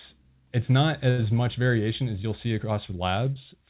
it's not as much variation as you'll see across labs